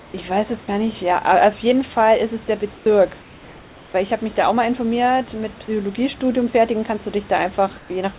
Ich weiß jetzt gar nicht, ja, a auf jeden Fall ist es der Bezirk, weil ich habe mich da auch mal informiert, mit Psychologiestudium fertigen kannst du dich da einfach je nach